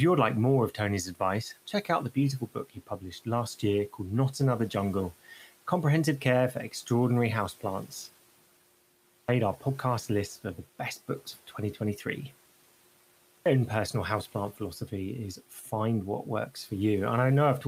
you would like more of Tony's advice, check out the beautiful book he published last year called Not Another Jungle Comprehensive Care for Extraordinary Houseplants. made our podcast list of the best books of 2023. own personal houseplant philosophy is find what works for you. And I know I've